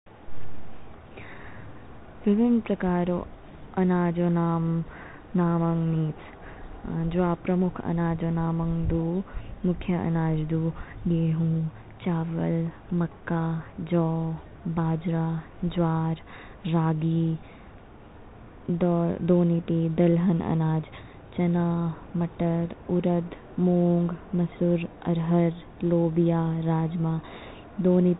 विभिन्न प्रकारों अनाजो नामङ नीच, ज्वा प्रमुख प्रकारों अनाजो नामंग दू। मुख्य अनाज दु गेहूँ, चावल, मक्का, जौ, बाजरा, ज्वार, रागि। दो निपी दलहन अनाज चना, मटर, उरत ,मूंग, मसर, अरहर, लोबिया, राजमाह। दो निपी